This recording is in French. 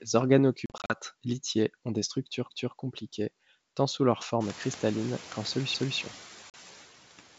organocuprates lithiés ont des structures compliquées, tant sous leur forme cristalline qu'en solution.